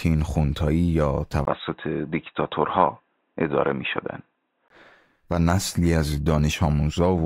خونتایی یا توسط دیکتاتورها اداره می شدن. و نسلی از دانش آموزا